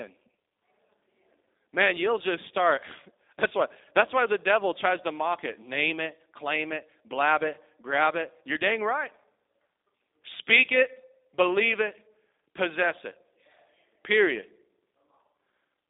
Man, you'll just start. That's why, that's why the devil tries to mock it. Name it, claim it, blab it, grab it. You're dang right. Speak it, believe it, possess it. Period.